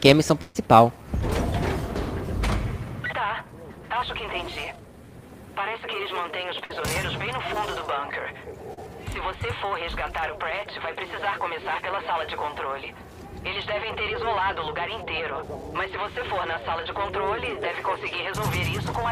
é a missão principal. Tá. Acho que entendi. Parece que eles mantêm os prisioneiros bem no fundo do bunker. Se você for resgatar o Brett, vai precisar começar pela sala de controle. Eles devem ter isolado o lugar inteiro. Mas se você for na sala de controle, deve conseguir resolver isso com a